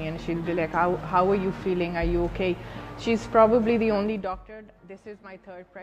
and she would be like, How, how are you feeling? Are you okay? She's probably the only doctor, this is my third